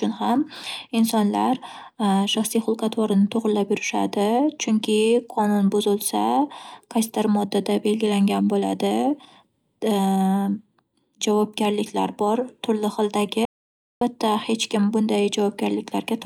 uchun ham insonlar shaxsiy xulq- atvorini to'g'irlab yurishadi. Chunki qonun buzilsa, qaysidir moddada belgilangan bo'ladi javobgarliklar bor turli xildagi. Albatta, hech kim bunday javobgarliklarga